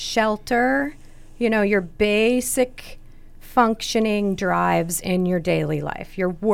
shelter. You know your basic functioning drives in your daily life, your